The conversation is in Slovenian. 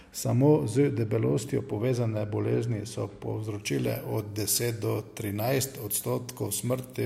Samo z debelostjo povezane bolezni so povzročile od deset do trinajst odstotkov smrti